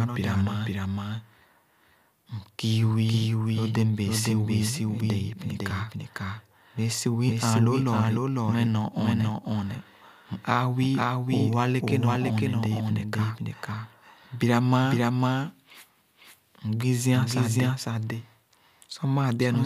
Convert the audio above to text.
maalo daa-lu, bira mããn, mkii wii. Lu déé mbee si wii é déé ipini-kaa. Mbee si aa loo lɔɔre mmeh nyor-ɔɔneh. M-aa wii õõh eleke nyor- ɔɔneh déé ipini-kaa. Mbira mããn, mgbi zia sah déé. Sor